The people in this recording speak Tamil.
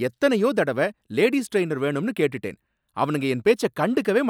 எத்தனையோ தடவ லேடீஸ் ட்ரெயினர் வேணும்னு கேட்டுட்டேன், அவனுங்க என் பேச்ச கண்டுக்கவே